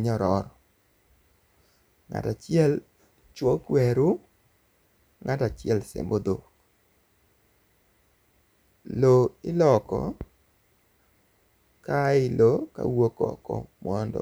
nyororo, ng'ato achiel chue kweru ngato achuiel sembo dhok ,lo iloko ka ae ilo kawuok oko mondo